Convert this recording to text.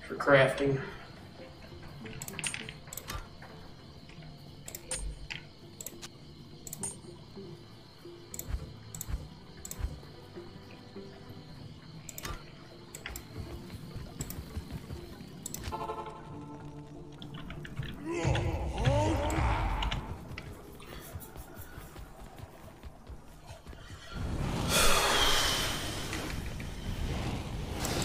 for crafting.